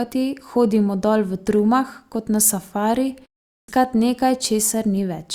pokati, hodimo dol v trumah, kot na safari, iskat nekaj, česar ni več.